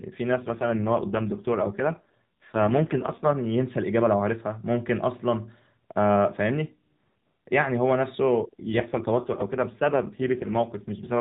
في ناس مثلا ان هو قدام دكتور او كده فممكن اصلا ينسى الاجابة لو عارفها ممكن اصلا آه فاهمني يعني هو نفسه يحصل توتر او كده بسبب هيبة الموقف مش بسبب